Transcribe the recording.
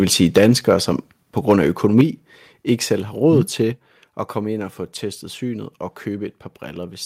vil sige danskere, som på grund af økonomi ikke selv har råd mm. til at komme ind og få testet synet og købe et par briller, hvis